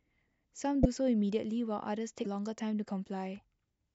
some do so immediately while others take longer time to comply